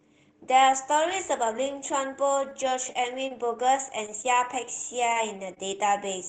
there are stories about Lim Chuan Poh George Edwin Bogaars and Seah Peck Seah in the database